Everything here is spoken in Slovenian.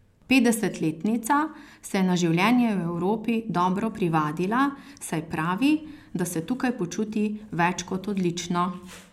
Petdesetletnica se je na življenje v Evropi dobro privadila, saj pravi, da se tukaj počuti več kot odlično.